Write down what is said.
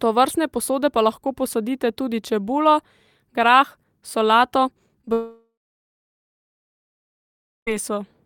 tovrstne posode pa lahko posadite tudi čebulo, grah, solato, peso.